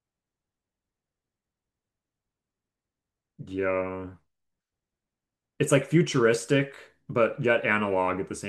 Yeah, it's like futuristic, but yet analog at the same